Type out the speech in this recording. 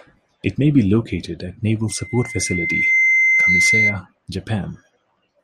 It may be located at Naval Support Facility Kamiseya, Japan.